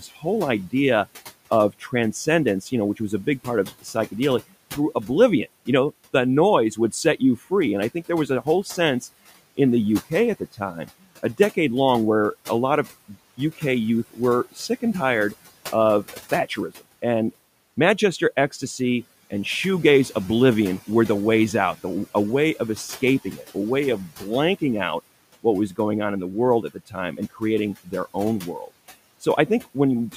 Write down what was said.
this whole idea of transcendence, you know, which was a big part of psychedelic, through oblivion. You know, the noise would set you free. And I think there was a whole sense in the UK at the time, a decade long, where a lot of UK youth were sick and tired of Thatcherism. And Manchester ecstasy and shoegaze oblivion were the ways out, the, a way of escaping it, a way of blanking out what was going on in the world at the time and creating their own world. So I think when we